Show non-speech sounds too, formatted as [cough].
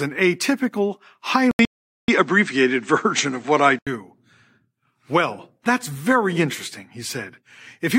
an atypical, highly abbreviated [laughs] version of what I do. Well, that's very interesting, he said. If you